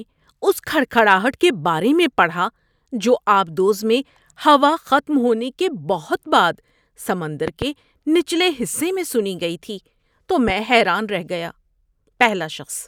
اس کھڑکھڑاہٹ کے بارے میں پڑھا جو آب دوز میں ہوا ختم ہونے کے بہت بعد سمندر کے نچلے حصے میں سنی گئی تھی تو میں حیران رہ گیا۔ (پہلا شخص)